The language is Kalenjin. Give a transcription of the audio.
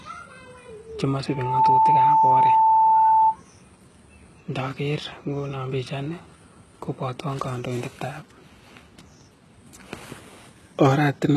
chemoisibi ngotutik ab oret, indoker inguno pichaini kobwotwon kondoindet ab oratinwek